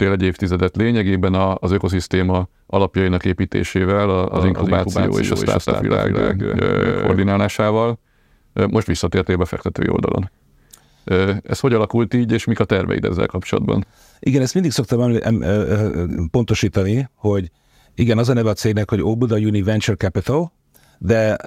egy évtizedet lényegében az ökoszisztéma alapjainak építésével, az inkubáció és a startup világ koordinálásával, most visszatértél befektetői oldalon. Ez hogy alakult így, és mik a terveid ezzel kapcsolatban? Igen, ezt mindig szoktam pontosítani, hogy igen, az a neve a cégnek, hogy obuda Uni Venture Capital, de